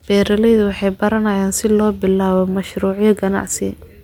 Beeraleydu waxay baranayaan sida loo bilaabo mashruucyo ganacsi.